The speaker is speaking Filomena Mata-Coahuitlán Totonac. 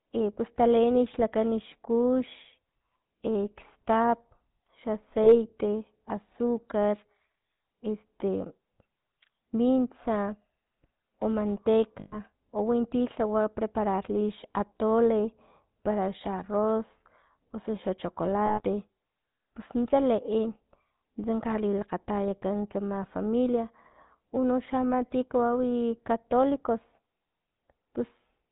ipus taleen xlakan xkux e kstap xaceite, azucar, este minsa, o manteca, o winti lhawa prepararli xatole, para xa arroz, osu xa chocolate, pus nuntsa leen nuntsa kalilakgatayakan tsama familia, unoxa ama tin kawawi catolicos, pus